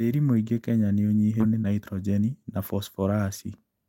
Tĩrĩ mũingi kenya nĩũnyihĩirwo nĩ naitrogeni na phosphorasi